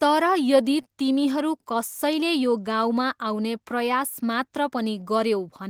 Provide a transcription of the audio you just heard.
तर यदि तिमीहरू कसैले यो गाउँमा आउने प्रयास मात्र पनि गऱ्यौ भने